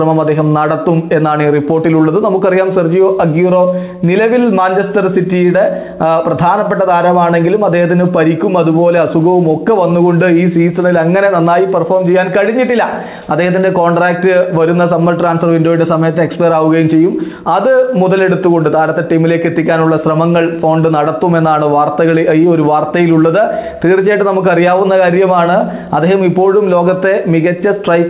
ശ്രമം അദ്ദേഹം നടത്തും എന്നാണ് ഈ റിപ്പോർട്ടിലുള്ളത് നമുക്കറിയാം സെർജിയോ അഗ്യൂറോ നിലവിൽ മാഞ്ചസ്റ്റർ സിറ്റി സിറ്റിയുടെ പ്രധാനപ്പെട്ട താരമാണെങ്കിലും അദ്ദേഹത്തിന് പരിക്കും അതുപോലെ അസുഖവും ഒക്കെ വന്നുകൊണ്ട് ഈ സീസണിൽ അങ്ങനെ നന്നായി പെർഫോം ചെയ്യാൻ കഴിഞ്ഞിട്ടില്ല അദ്ദേഹത്തിൻ്റെ കോൺട്രാക്റ്റ് വരുന്ന സമ്മർ ട്രാൻസ്ഫർ വിൻഡോയുടെ സമയത്ത് എക്സ്പയർ ആവുകയും ചെയ്യും അത് മുതലെടുത്തുകൊണ്ട് താരത്തെ ടീമിലേക്ക് എത്തിക്കാനുള്ള ശ്രമങ്ങൾ ഫോണ്ട് നടത്തുമെന്നാണ് വാർത്തകൾ ഈ ഒരു വാർത്തയിലുള്ളത് തീർച്ചയായിട്ടും നമുക്കറിയാവുന്ന കാര്യമാണ് അദ്ദേഹം ഇപ്പോഴും ലോകത്തെ മികച്ച